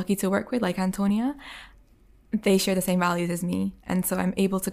lucky to work with, like Antonia, they share the same values as me. And so I'm able to